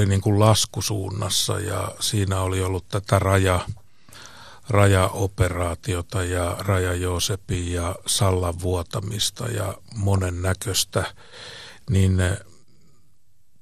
niin kuin laskusuunnassa ja siinä oli ollut tätä raja, rajaoperaatiota ja Raja Joosepin ja Sallan vuotamista ja monen näköistä, niin eh,